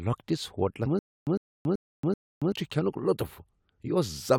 لۄکٹس hotels منز کلچہ کھینک لطف۔ یہ اوس